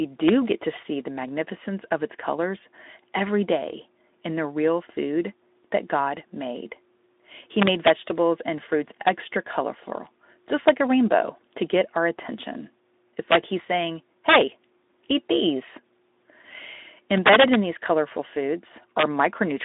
do get to see the magnificence of its colors every day in the real food that God made. He made vegetables and fruits extra colorful, just like a rainbow, to get our attention. It's like he's saying, Hey, eat these. Embedded in these colorful foods are micronutrients